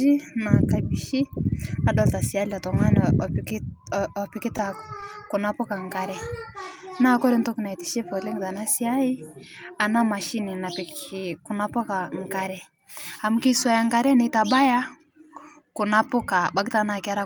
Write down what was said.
naa kabishii nadolita sii ale tung'ani opikita kuna puka nkaree naa kore ntoki naitiship oleng' tana siai ana mashini napik kuna puka nkare amu keisuaya nkare neitabaya kuna puka abaki tanaa kera